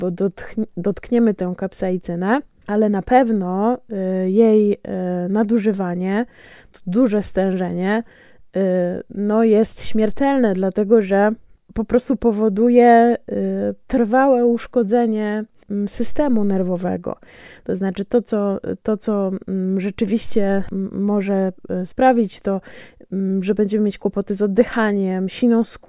dotkniemy tę kapsaicynę, ale na pewno y, jej y, nadużywanie, duże stężenie, y, no jest śmiertelne, dlatego że po prostu powoduje y, trwałe uszkodzenie mm, systemu nerwowego. To znaczy, to co, to, co mm, rzeczywiście mm, może y, sprawić, to że będziemy mieć kłopoty z oddychaniem, siną